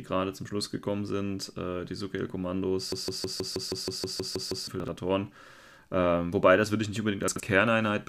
gerade zum Schluss gekommen sind, äh, die Sukel-Kommandos, infiltratoren Ähm, wobei, das würde ich nicht unbedingt als Kerneinheit